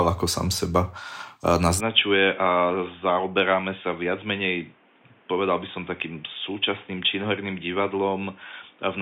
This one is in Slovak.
ako sám seba e, naznačuje a zaoberáme sa viac menej povedal by som takým súčasným činoherným divadlom. V